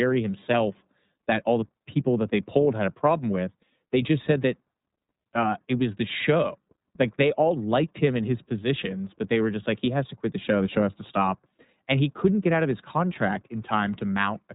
Jerry himself that all the people that they polled had a problem with. They just said that uh, it was the show. Like they all liked him in his positions, but they were just like, he has to quit the show. The show has to stop. And he couldn't get out of his contract in time to mount a